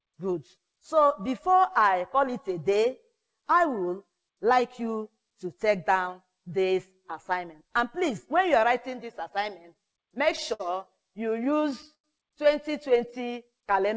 Good. So before I call it a day, I will like you to take down this assignment. And please, when you are writing this assignment, make sure you use 2020 calendar